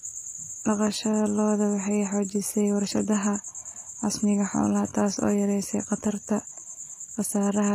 Dhaqashada lo'du waxay xoojisay warshadaha caymiska xoolaha, taas oo yaraysay khatarta khasaaraha